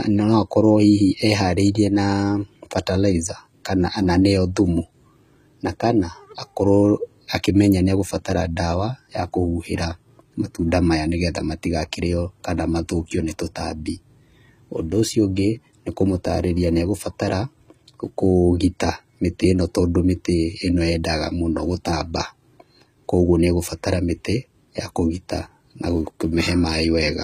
no akorwo hihi eharĩirie na fertilizer kana na nĩyo thumu. Na kana akorwo akĩmenya nĩegũbatara ndawa ya kũhuhĩra matunda maya, nĩgetha matigakĩrĩo kana mathũkio nĩ tũtambi. Ũndũ ũcio ũngĩ nĩ kũmũtarĩria nĩegũbatara kũgita mĩtĩ ĩno tondũ mĩtĩ ĩno yendaga mũno gũtamba. Kogwo nĩegũbatara mĩtĩ ya kũgita na kũmĩhe maĩ wega.